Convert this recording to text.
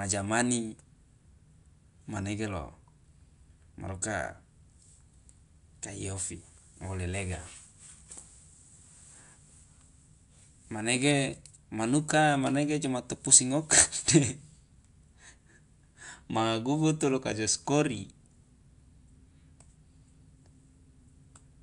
zamani manege lo maruka kai ofi wo lelega manege manuka manege joma tupusing oka de manga gugutu lo kajoskori